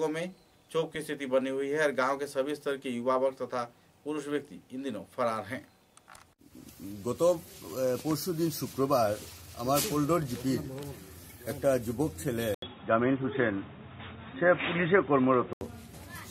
में चौक की स्थिति बनी हुई है और गांव के सभी स्तर के युवा वर्ग तथा पुरुष व्यक्ति इन दिनों फरार हैं गत परशु दिन शुक्रवार আমার কোল্ডোর জিপির एक युवक ऐले जमीन हुसैन से पुलिस कर्मरत